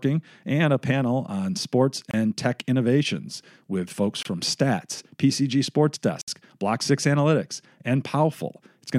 and a panel on sports and tech innovations with folks from Stats, PCG Sports Desk, Block 6 Analytics, and Powful. It's going